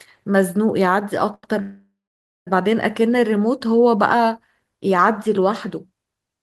مزنوق يعدي اكتر بعدين اكن الريموت هو بقى يعدي لوحده